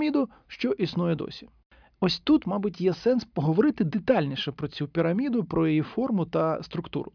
піраміду, що існує досі. Ось тут, мабуть, є сенс поговорити детальніше про цю піраміду, про її форму та структуру.